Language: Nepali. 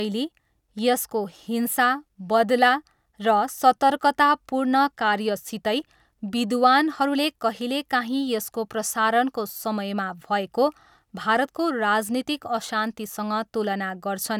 शैली, यसको हिंसा, बदला र सतर्कतापूर्ण कार्यसितै, विद्वानहरूले कहिलेकाहीँ यसको प्रसारणको समयमा भएको भारतको राजनीतिक अशान्तिसँग तुलना गर्छन्।